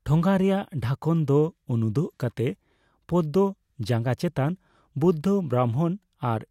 ᱴᱷᱚᱸᱜᱟ ᱨᱮᱭᱟᱜ ᱰᱷᱟᱠᱚᱱ ᱫᱚ ᱩᱱᱩᱫᱩᱜ ᱠᱟᱛᱮ ᱯᱚᱫᱢᱚ ᱡᱟᱸᱜᱟ ᱪᱮᱛᱟᱱ ᱵᱩᱫᱫᱷᱚ ᱵᱨᱟᱢᱵᱷᱚᱱ ᱟᱨ